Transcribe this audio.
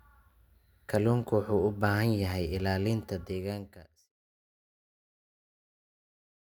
Kalluunku wuxuu u baahan yahay ilaalinta deegaanka si ay u tarmaan.